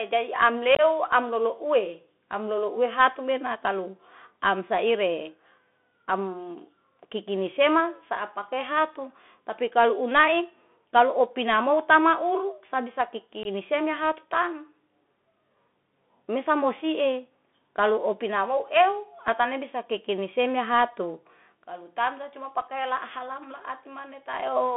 jadi amlew amlolouwe, amlolouwe hatumena kalu amsaire. Amkikini sema sapkehatu tapi kalu unai kalo opinamu tama uru sabi-sabi sakikini semyahatu taem. Mesamosie kalu opinamu euw atane bisa kekenisemya hatu, kalu tamsa cuma pake la halam lata maneta